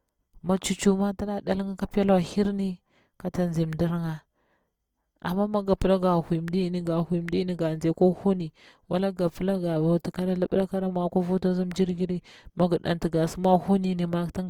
mi tchi tchi ma tin ɗa dd nga ka pela wa hirni, kata nzi mdir nga, amma mi gi pila ga hwui mda ga hwui mdi ngiri lka tsai kwa huri wala nga kwa pila ga wuti kara libila kara mwa hutu a tsi mjir giri migir danti dasi mwa hunini ma tin